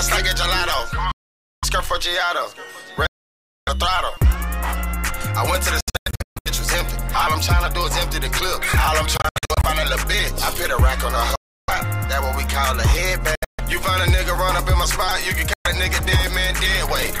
like a gelato. skirt for Giotto. Red the throttle. I went to the safe and that bitch was empty. All I'm trying to do is empty the clip. All I'm trying to do is find a little bitch. I put a rack on the top. That what we call a headband. You find a nigga run up in my spot, you can a nigga dead man dead